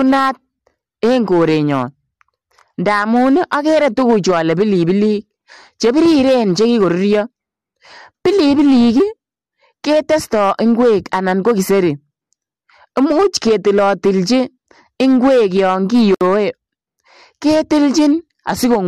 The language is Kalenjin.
en korenyon ndamun okere tuguchu oke pilipilik chebiriren chekikorurio, pilipilik ii ketesto inkwek anan ko kiseri imuch ketilotilchi inkwek yon kiyoe ketilchin